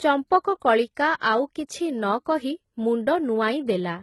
ଚମ୍ପକକଳିକା ଆଉ କିଛି ନକହି ମୁଣ୍ଡ ନୂଆଁଇଦେଲା ।